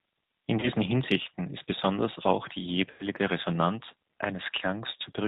In diesen Hinsichten ist besonders auch die jeweilige Resonanz eines Klangs zu